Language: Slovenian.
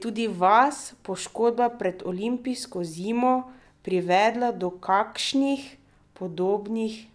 tudi vas poškodba pred olimpijsko zimo privedla do kakšnih podobnih